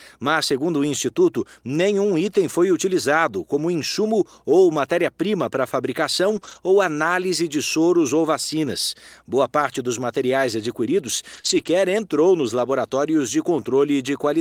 Mas, segundo o Instituto, nenhum item foi utilizado como insumo ou matéria-prima para fabricação ou análise de soros ou vacinas. Boa parte dos materiais adquiridos sequer entrou nos laboratórios de controle de